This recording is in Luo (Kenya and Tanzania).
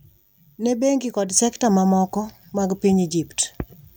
ne bengi kod sekta mamoko mag piny Egypt.